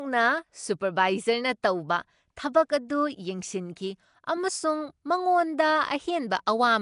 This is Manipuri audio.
ꯁꯨꯄꯔꯕꯥꯏꯖꯔꯅ ꯇꯧꯕ ꯊꯕꯛ ꯑꯗꯨ ꯌꯦꯡꯁꯤꯟꯈꯤ ꯑꯃꯁꯨꯡ ꯃꯥꯉꯣꯟꯗ ꯑꯍꯦꯟꯕ